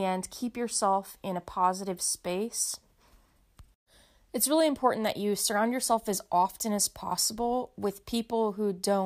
and keep yourself in a positive space it's really important that you surround yourself as often as possible with people who don't